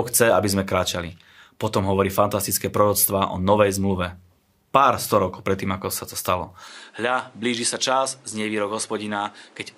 chce, aby sme kráčali. Potom hovorí fantastické proroctva o novej zmluve, pár sto rokov predtým, ako sa to stalo. Hľa, blíži sa čas, znie výrok hospodina, keď